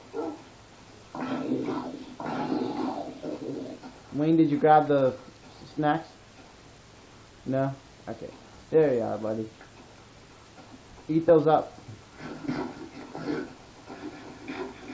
Wayne, did you grab the snacks? No? Okay. There you are, buddy eat those up.